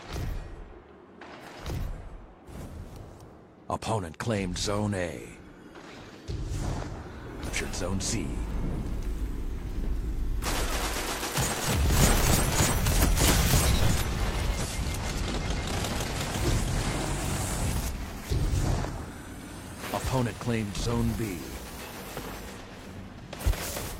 Opponent claimed Zone A. captured Zone C. Opponent claimed Zone B.